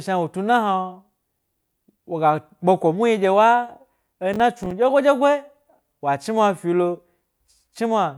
shna wnu tuna hna wa ga kpe muhni ɗye wa ena tsnu dye goi dyegoi, wa chnimwa filo, cgbunwa